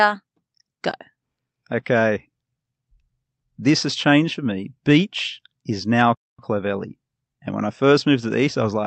Go. Okay. This has changed for me. Beach is now Clovelly. And when I first moved to the east, I was like,